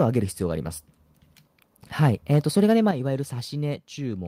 挙げる必要があります。はい。えっ、ー、と、それがね、まあ、いわゆる差し値注